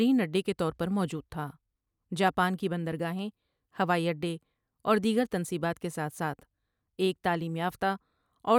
اڈے کے طور پر موجود تھا جاپان کی بندرگاہیں، ہوائی اڈے اور دیگر تنصیبات کے ساتھ ساتھ ایک تعلیم یافتہ اور